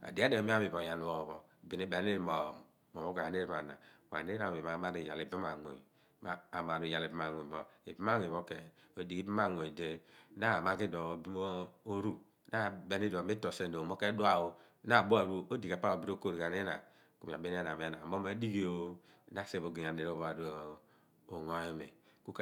Ka dio pho adiphe pho mi a miin bo aniir pho ami bin i ḇeni i'mi mọ ophọn kua niir pho a'na. Aniir pho ami maamar iyaal ibamamuuny ku i'bamamuuny pho ku na a beni mo itoul pa ude bin rotooli, tutu na abulah esi lo na a ghi mi ra seph ni enaan mo madighiooh na a sighebo ogey aniir pho o'phon pho nungo i/mi.